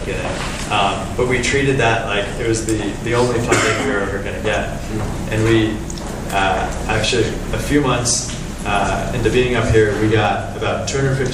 beginning. Um, but we treated that like it was the, the only funding we were ever going to get. And we uh, actually, a few months uh, into being up here, we got about